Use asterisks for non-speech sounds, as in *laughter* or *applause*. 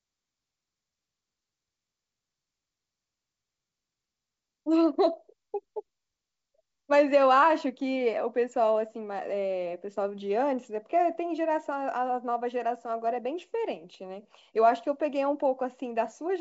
*laughs* Mas eu acho que o pessoal, assim, ma- é, pessoal de antes, é porque tem geração, a a nova geração agora é bem diferente, né? Eu acho que eu peguei um pouco, assim, da sua